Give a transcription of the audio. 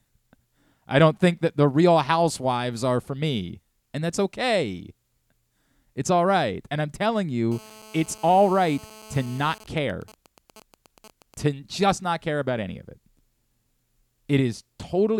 I don't think that the Real Housewives are for me, and that's okay. It's all right, and I'm telling you, it's all right to not care. To just not care about any of it. It is totally